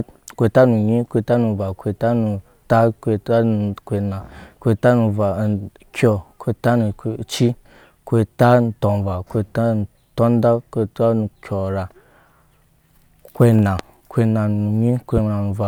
etat nu onyi okop etat nu enva okop etat nu etat okop etat nu enna okop etat nu kyɔ okop etat nu onci okop etat nu tɔmvci okop etat nu tundat okop etat nu kyɔra ekop enna okop enna nu onyi okop enna nu enva